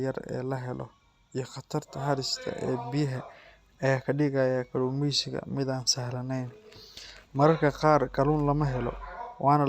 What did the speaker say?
yaryar ee la helo, iyo khatarta halista ah ee biyaha ayaa ka dhigaya kalluumaysiga mid aan sahlaneyn. Mararka qaar kalluun lama helo, waana